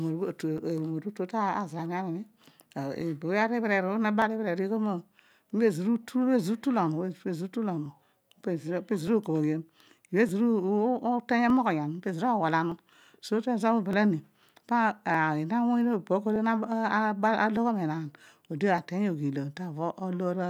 ama rugh olu obho gazaramian nini, obo bha ari ibhomei obho, obho ne bal miibhaaar ughol, ibha ezira utul onu, pia ra oola obho ghiani ibho oziro uteeny emoghongan peeza a oghalanu tezo belani kooy ateeny oghitaan, ta loor